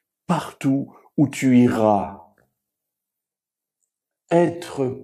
partout où tu iras. Être